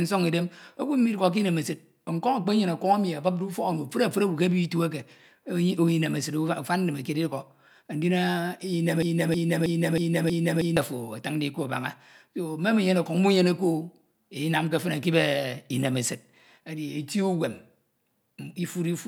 nsọñ Idem, owu emi midukhọ kinemesid nkọm ekpenyene ọkuk emi abude ufọk ono efuri efuri owu ke ebi Itu eke, Inemesid, utem ndimekied Iduha, ndin Inemesid ofo atinde Iko abaña, me menyene ọkuk munyeneke o, Inamke fin ekip Inem esid, edi eti uwem, Ifune Ifune